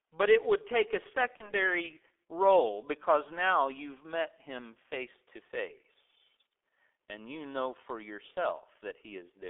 but it would take a secondary role because now you've met him face to face and you know for yourself that he is